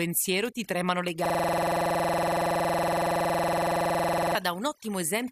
pensiero ti tremano le da un ottimo esempio